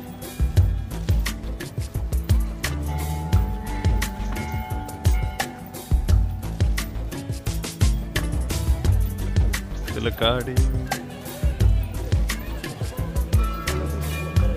pela cara.